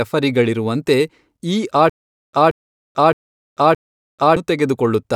ರೆಫರಿಗಳಿರುವಂತೆ, ಈ ತೆಗೆದುಕೊಳ್ಳುತ್ತಾರೆ.